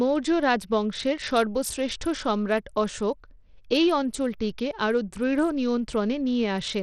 মৌর্য রাজবংশের সর্বশ্রেষ্ঠ সম্রাট অশোক, এই অঞ্চলটিকে আরও দৃঢ় নিয়ন্ত্রণে নিয়ে আসেন।